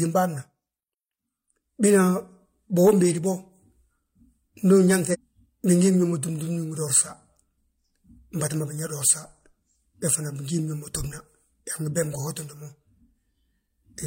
bâan ma. Bina bogombéedi bo, ndu unyaa nŧerem bingin ntúm túmni. Mbatu ma binyaa doosa, be fana bingi bñób mo túmna, yaa be ngi hotindi mo.